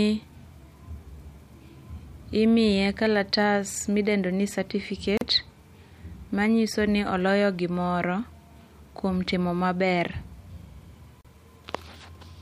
ni imiye kalatas midendo ni certificate manyiso ni oloyo gimoro kuom timo maber.